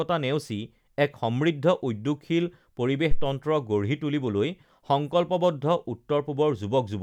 নেওচি এক সমৃদ্ধ উদ্যোগশীল পৰিৱেশতন্ত্ৰ গঢ়ি তুলিবলৈ সংকল্পবদ্ধ উত্তৰ পূবৰ যুৱক